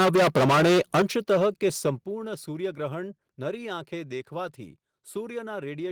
જણાવ્યા પ્રમાણે અંશતઃ કે સંપુર્ણ સૂર્યગ્રહણ નરી આંખે દેખવાથી, સૂર્યના